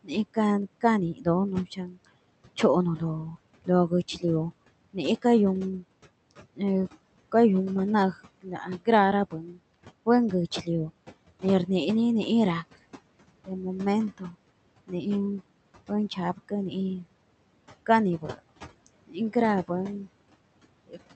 neꞌ ka kanidonoshan, chonolo lo guechlio neꞌ kayon kayon manaj klarabuen, buen guechlio nernieri nerak demomentone wenchabkane, kane bueg engrabuen